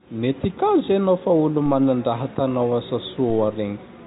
Mety ka zay nao fa olo-mandraha ta hanao asa soa regny.